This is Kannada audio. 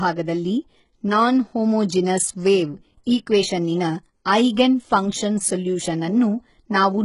ವಿಭಾಗದಲ್ಲಿ ನಾನ್ ಹೊಮೊಜೀನಸ್ ವೇವ್ ಈಕ್ವೇಶನ್ನಿನ ಐಗೆನ್ ಫಂಕ್ಷನ್ ಸಲ್ಯೂಶನನ್ನು ನಾವು